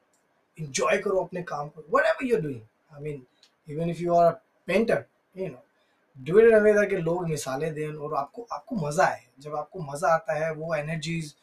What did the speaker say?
enjoy करो अपने काम को whatever your doing I mean even if you are a painter you know dividend अवेदर के लोग मिसालें दें और आपको आपको मज़ा आए जब आपको मज़ा आता है वो एनर्जीज